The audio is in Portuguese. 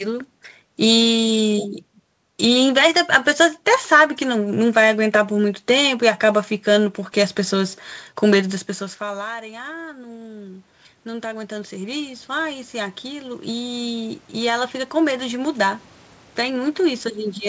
e e em vez da, a pessoa até sabe que não, não vai aguentar por muito tempo e acaba ficando porque as pessoas, com medo das pessoas falarem, ah, não, não tá aguentando o serviço, ah, isso e aquilo, e, e ela fica com medo de mudar. Tem muito isso hoje em dia,